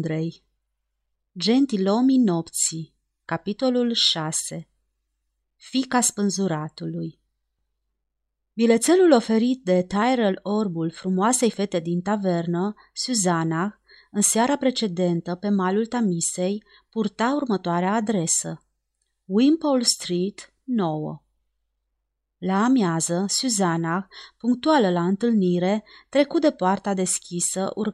Londrei Gentilomii nopții Capitolul 6 Fica spânzuratului Bilețelul oferit de Tyrell Orbul frumoasei fete din tavernă, Suzana, în seara precedentă pe malul Tamisei, purta următoarea adresă. Wimpole Street, 9. La amiază, Suzana, punctuală la întâlnire, trecu de poarta deschisă, urcă